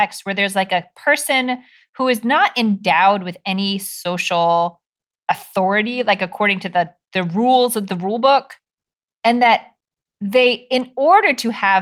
text where there's like a person who is not endowed with any social authority, like according to the the rules of the rule book, and that they in order to have